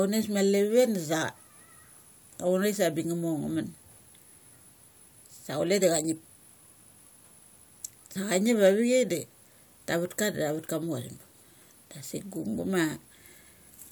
aunais ma la va vet dasa anguthais a bik nga mor nga mun sa chule da cha muk ia sanbam. Dasik gu, gums